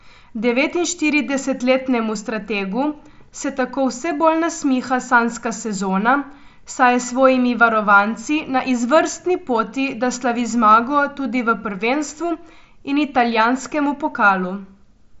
Devetinštiridesetletnemu strategu se tako vse bolj nasmiha sanjska sezona, saj je s svojimi varovanci na izvrstni poti, da slavi zmago tudi v prvenstvu in italijanskemu pokalu.